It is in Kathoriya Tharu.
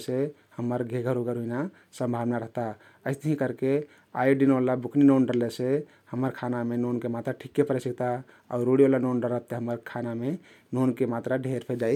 हम्मर घेघर उघर हुइना सम्भवना रहता । अइस्तहिं करके आयोडिन ओला बुक्नी नोन डरलेसे हम्मर खानामे नोनके मात्रा ठिक्के परे सिक्ता आउ रोडी ओला नोन डारब ते हम्मर खानामे नोनके मात्रा जेदा फे जाइ